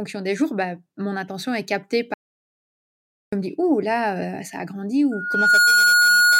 fonction des jours, bah, mon attention est captée par me dis, ouh, là, euh, ça a grandi, ou comment ça se fait que j'avais pas vu ça